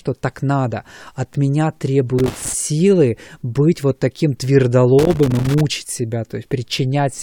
что так надо. От меня требуют силы быть вот таким твердолобым и мучить себя, то есть причинять